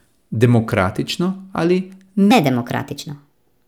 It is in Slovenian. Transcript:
Demokratično ali nedemokratično?